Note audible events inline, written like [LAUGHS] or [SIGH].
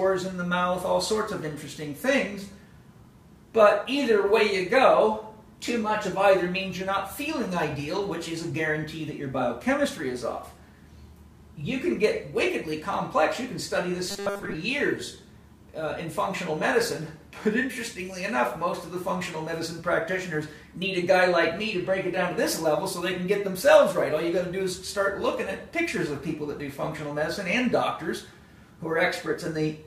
in the mouth, all sorts of interesting things. But either way you go, too much of either means you're not feeling ideal, which is a guarantee that your biochemistry is off. You can get wickedly complex. You can study this stuff for years uh, in functional medicine. [LAUGHS] But interestingly enough, most of the functional medicine practitioners need a guy like me to break it down to this level so they can get themselves right. All you got to do is start looking at pictures of people that do functional medicine and doctors who are experts in the